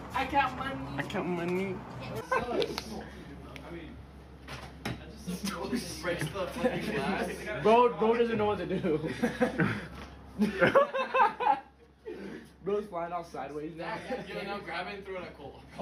I count money. I count money. bro, bro doesn't know what to do. Bro's flying off sideways now. Yo, now grab it and throw it at Cole.